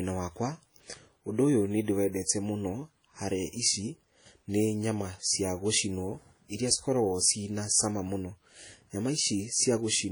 mwena wakwa, ũndũ ũyũ nĩndĩwendete mũno harĩa ici nĩ nyama cia gũcinwo, iria cikoragwo ciĩna cama mũno. Nyama ici cia gũcinwo